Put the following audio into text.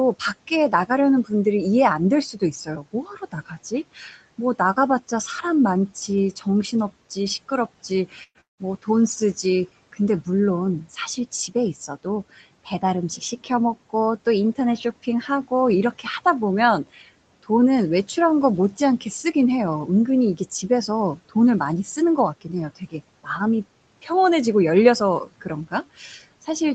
밖에 나가려는 분들이 이해 안 될 수도 있어요. 뭐 하러 나가지? 뭐 나가봤자 사람 많지, 정신없지, 시끄럽지, 뭐 돈 쓰지. 근데 물론 사실 집에 있어도 배달 음식 시켜 먹고 또 인터넷 쇼핑하고 이렇게 하다 보면 돈은 외출한 거 못지않게 쓰긴 해요. 은근히 이게 집에서 돈을 많이 쓰는 것 같긴 해요. 되게 마음이 평온해지고 열려서 그런가? 사실